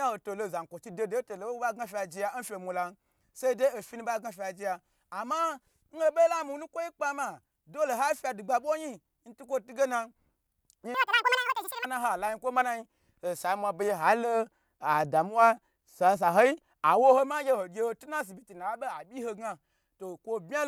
yaho tolo zanyi kwochi dodoyi tolo nwo ba gna fya je yem nfe mula sai dei ofinu ba gna fya je ya amon hobo lo mumukwoyi kpa ma dole ha fi dugba bwa yi ntukwo tagena nhi tola yinkwo mamayi, nho to zhni shin mamayi ha la yinkwo manayin osa mwa bege ha lo adamawa sa ho saho yi awo ho ma ngye ho gye ho tura sibiti abe abyi ho gna to kwo bma